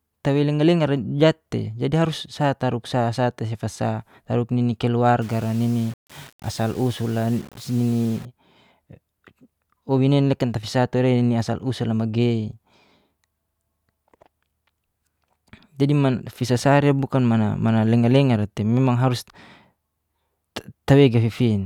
tawei lenga lenga ra jatei jadi harus sa taruk sa sa tasefa sa, taruk nini keluarga ra nini asal asul a, nini wawina i lekan tafisa tura ia nini asal usul i magey, jadi man fisasa ira bukan mana mana lenga lenga ra tei memang harus ta tawei gafifin.